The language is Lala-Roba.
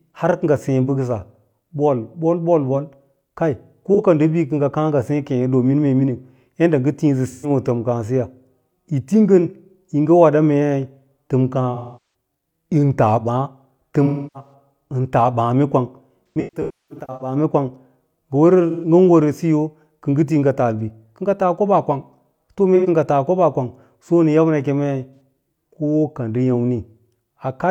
har kɚ ngɚ sêê mbɚsa ɓol ɓol-ɓol-ɓol kai ko ka ndɚ bi kɚ ngɚ kaa ngɚ sie êê yà domin moe minil yadda ngɚ thisɚ sêê tomkà siya titi ngɚ ɚ ngɚ were mei tɚmka ɚn tas bab, tɚmkàà ɚn tas, ɓàsme kwang, ngɚ wɚrɚ ɚn wɚ sɚsiyɚ kɚ ngɚ ti ngɚ taa ɗɚm, kɚ tas koɓaa, to mee kɚ ngɚ tas koɓaa kwang so nɚn yau ne kemei ko ndɚ yàmni a